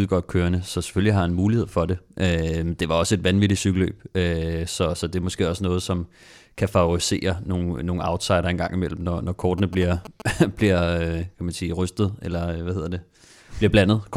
godt kørende, så selvfølgelig har han mulighed for det. Øh, det var også et vanvittigt cykelløb, øh, så, så det er måske også noget, som kan favorisere nogle, nogle outsider en gang imellem, når, når kortene bliver, bliver øh, kan man sige, rystet, eller øh, hvad hedder det, bliver blandet.